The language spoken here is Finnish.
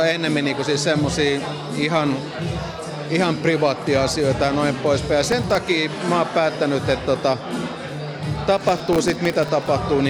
ennemmin niin siis semmosia ihan, ihan privaattia asioita ja noin poispäin. Ja sen takia mä oon päättänyt, että tota, tapahtuu sitten mitä tapahtuu